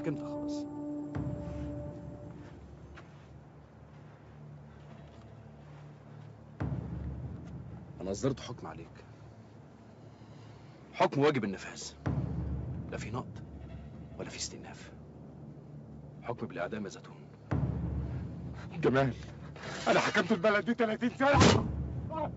حكمت خلاص انا اصدرت حكم عليك حكم واجب النفاذ لا في نقد ولا في استئناف حكم بالاعدام يا زيتون جمال انا حكمت البلد دي 30 سنه